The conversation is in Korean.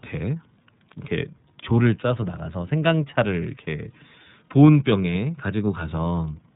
앞에 이렇게 조를 짜서 나가서 생강차를 이렇게 보온병에 가지고 가서